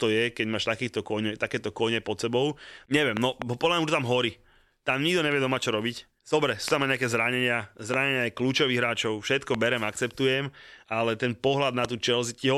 to je, keď máš kone, takéto kone pod sebou. Neviem, no podľa mňa tam horí. Tam nikto nevie doma, čo robiť. Dobre, sú tam aj nejaké zranenia, zranenia aj kľúčových hráčov, všetko berem, akceptujem, ale ten pohľad na tú Chelsea, ti